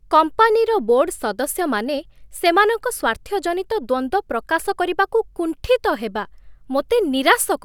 କମ୍ପାନୀର ବୋର୍ଡ ସଦସ୍ୟମାନେ ସେମାନଙ୍କ ସ୍ୱାର୍ଥଜନିତ ଦ୍ୱନ୍ଦ୍ୱ ପ୍ରକାଶ କରିବାକୁ କୁଣ୍ଠିତ ହେବା ମୋତେ ନିରାଶ